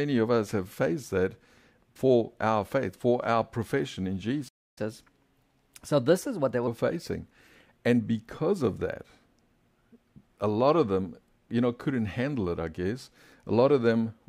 many of us have faced that for our faith, for our profession in Jesus. So this is what they were facing. And because of that, a lot of them, you know, couldn't handle it, I guess. A lot of them